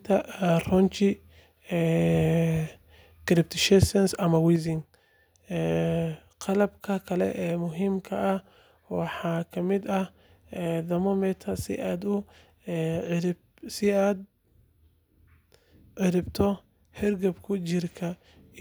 rhonchi, crepitations ama wheezing. Qalabka kale ee muhiimka ah waxaa ka mid ah thermometer si aad u cabirto heerkulka jirka,